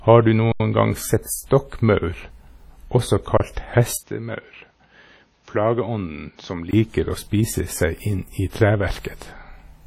Har du noen gang sett stokkmaur, også kalt hestemaur, plageånden som liker å spise seg inn i treverket?